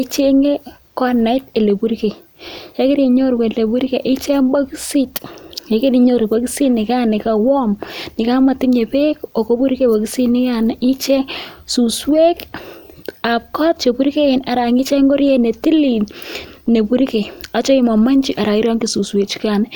ichenge konait oleburgeiak yikainyoru oleburgei ichen bokisit ak yekaicheng bokisit ichenge olewarm yikamatinye bek oburgei orit en bokosit nikan akicheng suswek ab kot chemengechen anan ko ingoriet netilil neburgei akitya imamanchi ana irangi suswek chigan